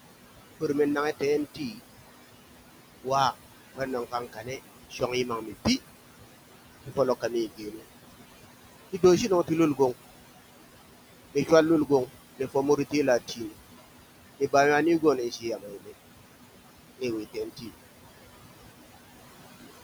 uri min nanghe teen tii, wa kwen nung kan kane shong yimam mi pi, fololok kami geni ni doshi nung ti lul gong, ni shwan lul gong, ni fo muri ti yela tini, ni ba nwa nigoni shi yama yele, ni wi teen tii.